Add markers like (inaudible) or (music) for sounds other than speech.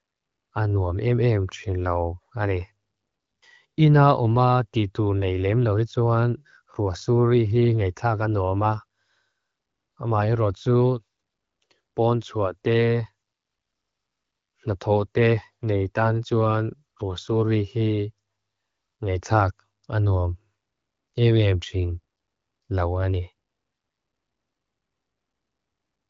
su ri hi nge klak anuam anuam em em trin lau ane. I naa omaa titu nei lem lau he joan. Rua su ri hi nge klak anuam maa. A maa i roju, (hesitation) pon tsua te, naa thok te nei tan joan. Rua su ri hi nge klak anuam em em trin lau ane. (hesitation)